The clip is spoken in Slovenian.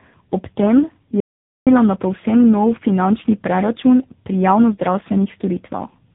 Ob tem je na povsem nov finančni preračun pri javnozdravstvenih storitvah.